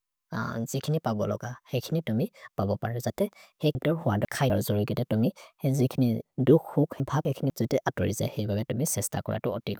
जिख्नि पबोल क एकिनि तुमि पबोल पर जते। हेइ खय्तोर् होअत् लोइ जते तुमि हेइ जिख्नि दो खोक् एकिनि भप् जिते अतोरि जते। हेइ भपे तुमि सेस्त करतो ओतिकोएन्